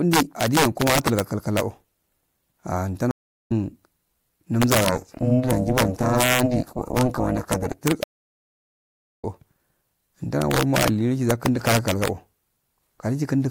bundi a aduniya kuna atulga kalkda e an tana wan nura zara nza nuban ta andi tran kumani akadi turga o tana wale ma a li nayi za kundi kara kalgao kadiji landi